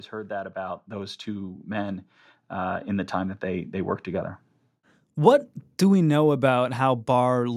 heard that about those two men uh, in the time that they they worked together. What do we know about how Barr